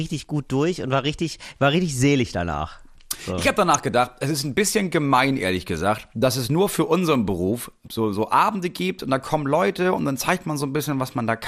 richtig gut durch und war richtig, war richtig selig danach. So. Ich habe danach gedacht, es ist ein bisschen gemein, ehrlich gesagt, dass es nur für unseren Beruf so, so Abende gibt und da kommen Leute und dann zeigt man so ein bisschen, was man da